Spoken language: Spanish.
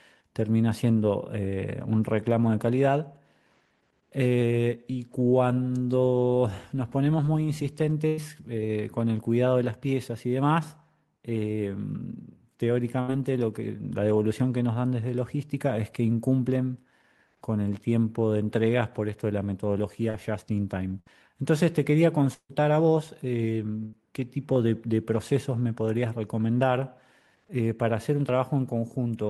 termina siendo eh, un reclamo de calidad. Eh, y cuando nos ponemos muy insistentes eh, con el cuidado de las piezas y demás, eh, teóricamente lo que, la devolución que nos dan desde logística es que incumplen con el tiempo de entregas por esto de la metodología just in time. Entonces te quería consultar a vos eh, qué tipo de, de procesos me podrías recomendar eh, para hacer un trabajo en conjunto